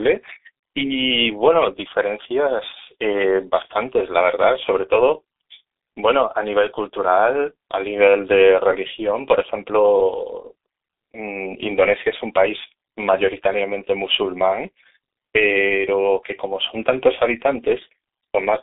Y bueno, diferencias eh, bastantes, la verdad, sobre todo, bueno, a nivel cultural, a nivel de religión, por ejemplo, mm, Indonesia es un país mayoritariamente musulmán pero que como son tantos habitantes, son más